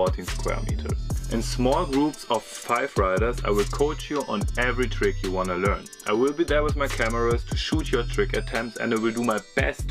14 square meters. In small groups of 5 riders I will coach you on every trick you wanna learn. I will be there with my cameras to shoot your trick attempts and I will do my best